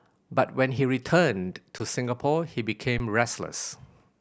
but when he returned to Singapore he became restless